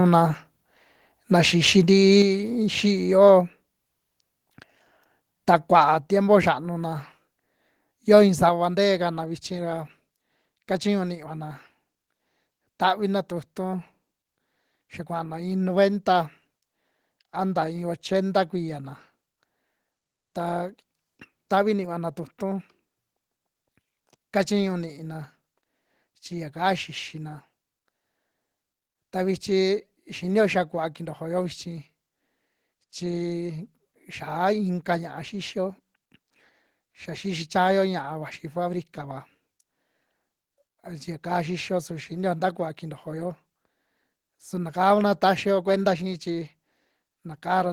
na xixi ntii xi'í yoo ta kuaa tiempo xanuna yo iin sava ntee kana vichiva, kachiñu niivana tavina tu'utu xia kuaana iin noventa a nta iin ochenta kuiyana, ta tavi niivana tu'utu kachiñu niina chi yaka xixina, ta vichi xinio xa kuva kintojoyo vichi chii xa inka ña'a xixi'o xa xixi chaayo ña'a vaxi fabricava a chi yaka xixiyo su xinio nta kuva kintojoyo su na kaa kuna taxio cuenta xii chi na kaa ra